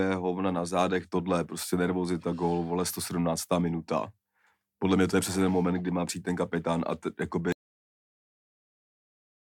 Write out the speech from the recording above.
hovna na zádech, tohle, prostě nervozita, gol, vole, 117. minuta. Podle mě to je přesně ten moment, kdy má přijít ten kapitán a t- jakoby,